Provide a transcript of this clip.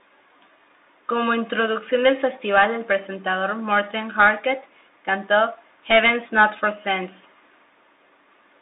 Como introducción del festival el presentador Morten Harket cantó "Heaven's Not For Saints".